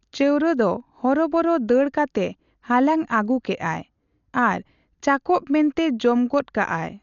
ᱪᱟᱣᱨᱟ ᱫᱚ ᱦᱚᱨᱚᱵᱚᱨᱚ ᱫᱟᱹᱲ ᱠᱟᱛᱮ ᱦᱟᱞᱟᱝ ᱟᱹᱜᱩ ᱠᱮᱫᱼᱟᱭ ᱾ᱟᱨ ᱪᱟᱠᱚᱵ ᱢᱮᱱᱛᱮ ᱡᱚᱢ ᱜᱚᱫ ᱠᱟᱫ ᱟᱭ ᱾